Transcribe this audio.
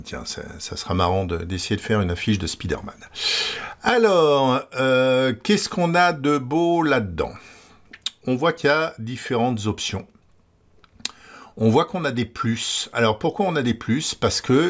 tiens, ça, sera marrant d'essayer de, faire une affiche de Spider-Man. Alors, euh, qu'est-ce qu'on a de beau là-dedans On voit qu'il y a différentes options on voit qu'on a des plus. Alors pourquoi on a des plus Parce qu'il